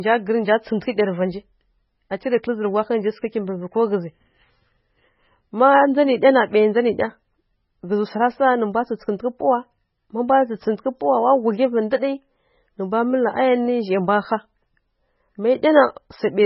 nja tsǝghǝtǝghǝ ɗya rǝ vanji. Aci rǝ kǝlǝ zǝlǝghwa ghǝnji kimbǝ ko ghǝzǝ, ma ndza nǝ ɗya na ɓai ndza nǝ ɗya ghǝzǝ swara sa nǝ mbwa tsǝtsǝghǝtǝghǝ pawa. Má mbwa tsǝtsǝghǝ pawa wa gudlyivǝ ndǝɗǝ, nǝ mbwa mǝlǝ ayon nǝ zhai mbwa há. Má ɗya na swai ɓai